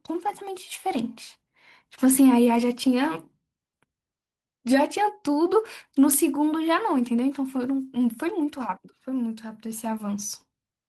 completamente diferente. Tipo assim, a IA já tinha, já tinha tudo, no segundo já não, entendeu? Então foi, um, um- foi muito rápido, foi muito rápido esse avanço.